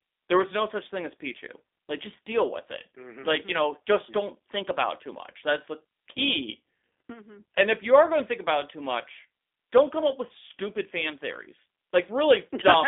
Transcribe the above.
there was no such thing as Pichu. Like just deal with it. Mm-hmm. Like, you know, just yeah. don't think about too much. That's the key. Mm-hmm. And if you are going to think about it too much, don't come up with stupid fan theories. Like really dumb